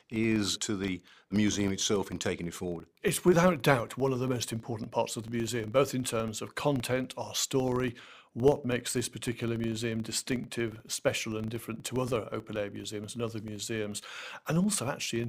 is to the museum itself in taking it forward? It's without doubt one of the most important parts of the museum, both in terms of content, our story, what makes this particular museum distinctive, special, and different to other open air museums and other museums, and also actually in